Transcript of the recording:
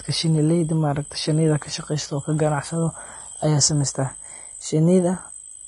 dadka shini leyda maarakte shinida kashaqesto oo kagacansado aya samesta, shinida